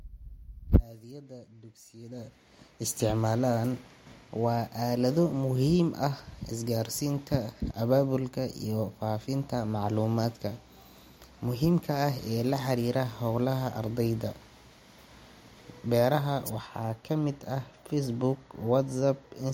inta badan naadiyada dugsiyada isticmaalaan waa aalado muhiim u ah isgaarsiinta, abaabulka iyo faafinta macluumaadka muhiimka ah ee la xiriira howlaha ardayda. Barahaas waxaa ka mid ah Facebook, WhatsApp,